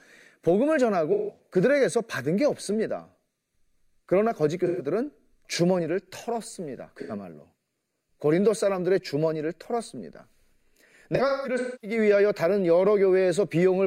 복음을 전하고 그들에게서 받은 게 없습니다. 그러나 거짓 교사들은 주머니를 털었습니다. 그야말로 고린도 사람들의 주머니를 털었습니다. 내가 너희를 섬기기 위하여 다른 여러 교회에서 비용을